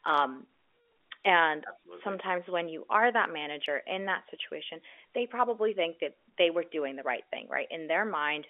Um, and Absolutely. sometimes when you are that manager in that situation, they probably think that they were doing the right thing, right? In their mind,